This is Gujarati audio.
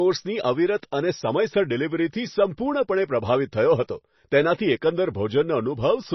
કોર્સની અવિરત અને સમયસર ડિલિવરીથી સંપૂર્ણપણે પ્રભાવિત થયો હતો, તેનાથી એકંદર ભોજનનો અનુભવ